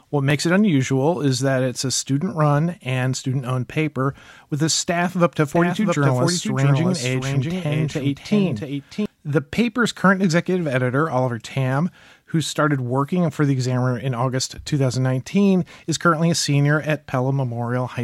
What makes it unusual is that it's a student run and student owned paper with a staff of up to 42 journalists ranging in age from 10 to 18. The paper's current executive editor, Oliver Tam, who started working for the Examiner in August 2019, is currently a senior at Pelham Memorial High